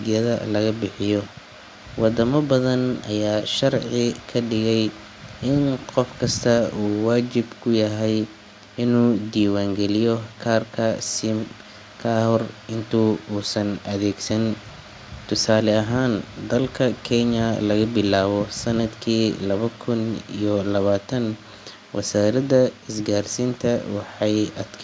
adeegyada laga bixiyo. Wadamo badan ayaa sharci ka dhigay in qof kasta uu waajib ku yahay inuu diiwaan geliyo kaarka SIM ka hor inta uusan adeegsan. Tusaale ahaan, dalka Kenya, laga bilaabo sanadkii laba kun iyo labaatan, wasaaradda isgaarsiinta waxay adkay.